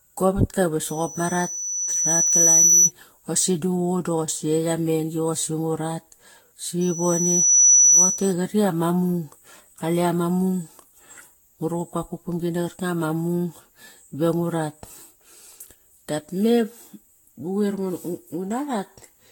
gua vatka va soqop ma rat. Rat kalani, qosaqi duququ doqosi ekt ama en-gi qosi ngurat qosi vone roqotei qari ama mung. Kale ama mung. Nguruqup gua kukpam gi na qor kanga ma mung ive ngurat. Dap me quir nguna rat,